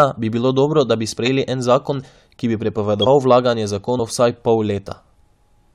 bi bilo dobro, da bi sprejeli en zakon, ki bi prepovedoval vlaganje zakonov vsaj pol leta.